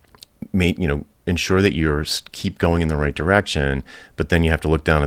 mate, you know, ensure that you keep going in the right direction, but then you have to look down